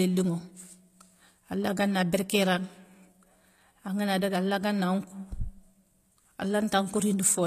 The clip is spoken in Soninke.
linŋo, allah gana berké rangŋa, angana daga allah gana nkou, allah nta nkori ndi fo